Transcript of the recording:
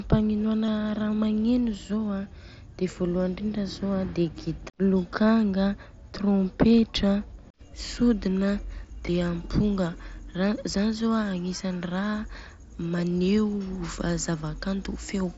fampagninôana ra magneno zô a de voaloany indrindra zô an de gi- lokanga an, trompetra, sodina a, de amponga, zany zô de agnisany ra maneo fa zava-kanto feo